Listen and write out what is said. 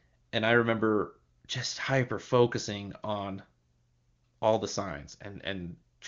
And I remember just hyper focusing on all the signs and and